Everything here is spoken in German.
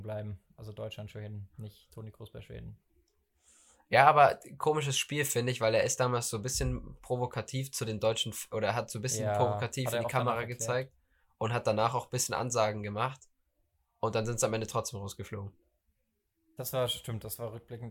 bleiben. Also Deutschland, Schweden, nicht Toni Kroos bei Schweden. Ja, aber komisches Spiel, finde ich, weil er ist damals so ein bisschen provokativ zu den Deutschen oder hat so ein bisschen ja, provokativ in die Kamera gezeigt und hat danach auch ein bisschen Ansagen gemacht. Und dann sind sie am Ende trotzdem rausgeflogen. Das war, stimmt, das war rückblickend